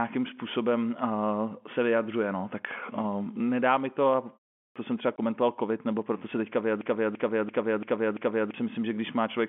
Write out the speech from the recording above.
nějakým způsobem uh, se vyjadřuje. No. Tak uh, nedá mi to a proto jsem třeba komentoval COVID, nebo proto se teďka vyjadřu si myslím, že když má člověk